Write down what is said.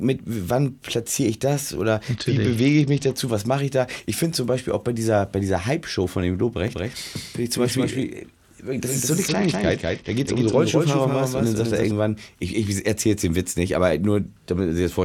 mit wann platziere ich das oder Natürlich. wie bewege ich mich dazu, was mache ich da. Ich finde zum Beispiel auch bei dieser, bei dieser Hype-Show von dem Lobrecht, finde ich zum Beispiel, äh, das ist so eine Kleinigkeit. Da geht es um so Rollstuhlfahrer und was und dann sagt er irgendwann, ich, ich erzähle jetzt den Witz nicht, aber nur, damit er sich das